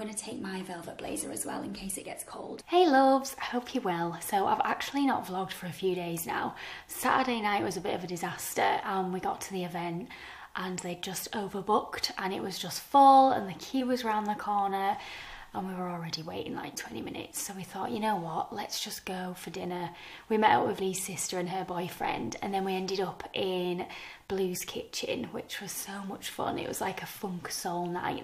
gonna take my velvet blazer as well in case it gets cold. Hey loves, I hope you're well. So I've actually not vlogged for a few days now. Saturday night was a bit of a disaster and we got to the event and they just overbooked and it was just full and the queue was round the corner and we were already waiting like 20 minutes. So we thought, you know what, let's just go for dinner. We met up with Lee's sister and her boyfriend, and then we ended up in Blue's Kitchen, which was so much fun. It was like a funk soul night